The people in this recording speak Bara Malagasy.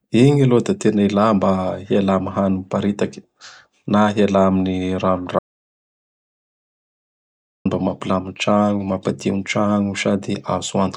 Igny aloha da tena ila mba hiala amin'gnyy hany miparitaky na hiala amin'gny ranondraha mba mampilamy tragno, mampadio gny tragno sady azo antoky